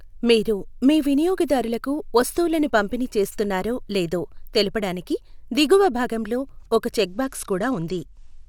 మీరు మీ వినియోగదారులకు వస్తువులను పంపిణీ చేస్తున్నారో లేదో తెలుపడానికి దిగువ భాగంలో ఒక చెక్బాక్స్ కూడా ఉంది.